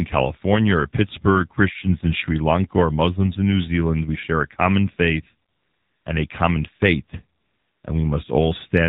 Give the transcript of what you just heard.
in California or Pittsburgh, Christians in Sri Lanka, or Muslims in New Zealand, we share a common faith and a common fate, and we must all stand